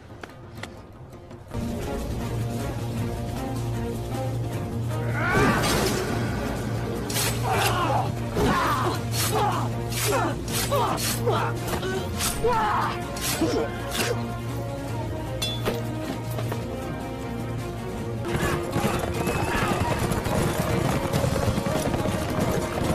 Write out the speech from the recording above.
Ah!